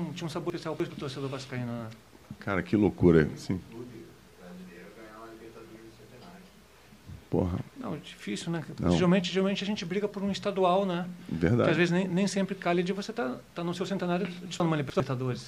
um, tinha um sabor especial pro torcedor vascaíno, né? Cara, que loucura, sim. Porra. Não, difícil, né? Não. Geralmente, geralmente a gente briga por um estadual, né? Verdade. Que às vezes nem, nem sempre calha de você estar tá, tá no seu centenário disputando uma Libertadores.